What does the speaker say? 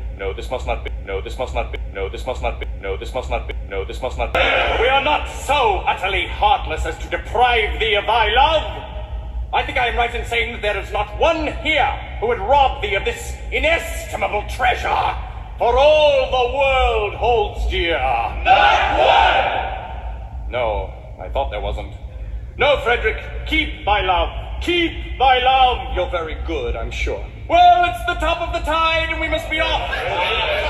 We are not so utterly heartless as to deprive thee of thy love. I think I am right in saying that there is not one here who would rob thee of this inestimable treasure, for all the world holds dear. Not one! No, I thought there wasn't. No, Frederick, keep thy love. Keep thy love. You're very good, I'm sure. Well, it's the top of the tide, and we must be off.